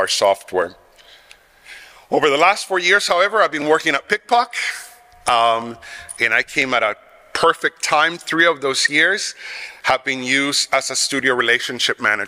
our software. Over the last four years, however, I've been working at PikPok, um, and I came at a perfect time. Three of those years have been used as a studio relationship